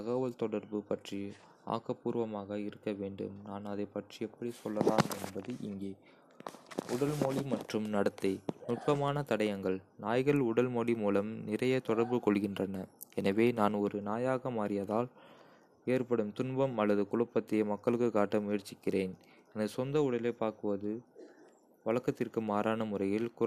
தகவல்தொடர்பு பற்றி ஆக்கப்பூர்வமாக இருக்க வேண்டும். நான் அதைப் பற்றி எப்படிச் செல்லலாம் என்பது இங்கே. உடல் மொழி மற்றும் நடத்தை. நுட்பமான தடயங்கள் நாய்கள் உடல் மொழி மூலம் நிறைய தொடர்பு கொள்கின்றன, எனவே நான் ஒரு நாயாக மாறியதால் ஏற்படும் துன்பம் அல்லது குழப்பத்தை மக்களுக்கு காட்ட முயற்சிக்கிறேன். எனது சொந்த உடலைப் பாக்குவது, வழக்கத்திற்கு மாறான முறையில்